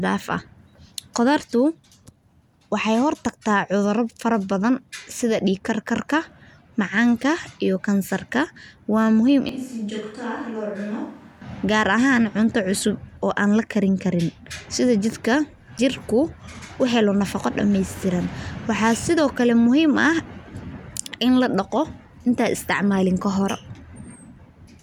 daf ah qudartu , waxay hortagtah cudura fara badan, side digkarkarkah macanka iyo gansarka wa muhiim in si jogah lo cuno gar ahan cunta cusub oo an lagarin side jika jirku ohalo nafaca damastiran wax side okle muhiim ah in ladaqo inta isticmalan ka hore.